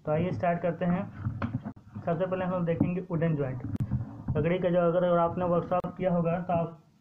तो आइए स्टार्ट करते हैं सबसे पहले हम देखेंगे उडन ज्वाइंट लकड़ी का जो अगर आपने वर्कशॉप किया होगा तो आप